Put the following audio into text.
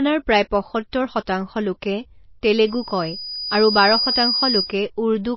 প্ৰায় পঁসত্তৰ শতাংশ লোকে তেলেগু কয় আৰু বাৰ শতাংশ লোকে উৰ্দু